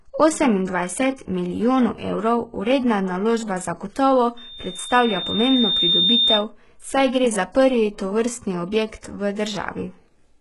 Osemindvajset milijonov evrov vredna naložba zagotovo predstavlja pomembno pridobitev, saj gre za prvi tovrstni objekt v državi.